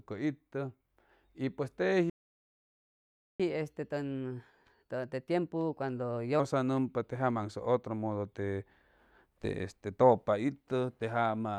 itʉ y pues teji este tʉn te tiempu cuando yʉsanʉmpa te jama aŋsʉŋ otro modo te te este tʉpa itʉ te jama